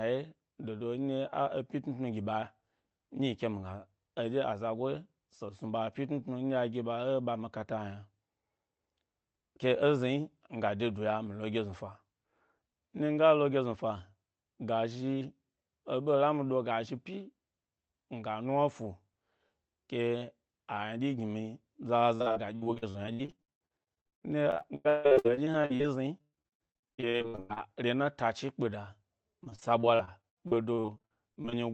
ye dodo nɗye a ẻ pyi tnu tnu gi ɓa nyi kemigna eɗye azagoe se snu ɓa’ pyi tnu tnu nɗye a gi ɓa e ɓa makata yna. Ke ezni nga duya mi lo gyeznu fa nɗye nga lo gye znufa ga zhi, eɓe lami do ga zhi pyi, miga numa fu ke a ynuɗyi gimi zaza gadyi wo yyoznu ynadyi nɗye nga gyeznu ynaɗyi hna ɗyi zni ke migare na ta chi kpeta mi sa ɓwala ɓedo minigoe